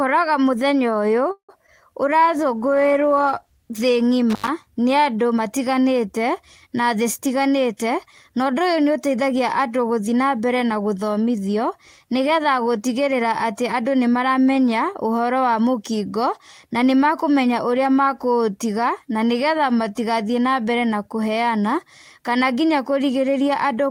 ũkoraga mũthenya ũyũ, ũrakũngũĩrwo thĩ ng'ima nĩ andũ matiganĩte, na thĩ citiganĩte, na ũndũ ũyũ nĩ ũteithagia andũ gũthi na mbere na gũthomithio, nĩ getha gũtigĩrĩra atĩ andũ nĩ maramenya ũhoro wa mũkingo, na nĩ makũmenya ũrĩa makũũtiga, na nĩ getha matigathiĩ na mbere na kũheana, kana nginya kũrigĩrĩria andũ